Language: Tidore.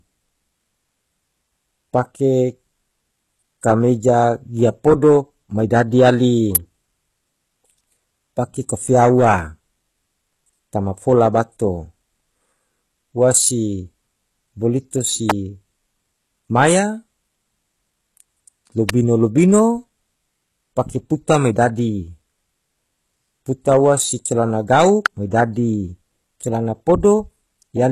pake kameja gia podo me dadi yali pake kofia ua tama fola bato ua si blioto si maya lobino lobino pake puta me dadi puta ua secalana gauk me dadi calana podo yali